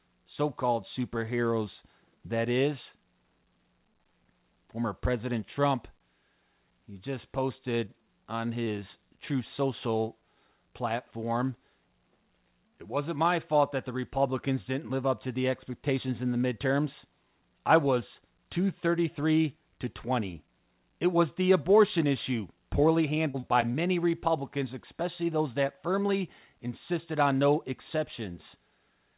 so called superheroes, that is. Former President Trump, he just posted on his Truth Social platform. It wasn't my fault that the Republicans didn't live up to the expectations in the midterms. I was 233 to 20. It was the abortion issue, poorly handled by many Republicans, especially those that firmly insisted on no exceptions.